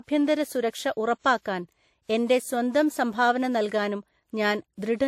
ആഭ്യന്തര സുരക്ഷ ഉറപ്പാക്കാൻ എന്റെ സ്വന്തം സംഭാവന നൽകാനും ഞാൻ